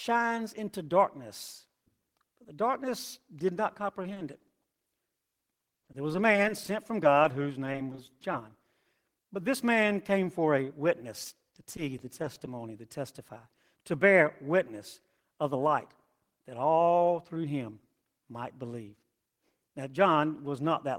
shines into darkness. But the darkness did not comprehend it. And there was a man sent from God whose name was John. But this man came for a witness, to T, the testimony, to testify, to bear witness of the light, that all through him might believe. Now, John was not that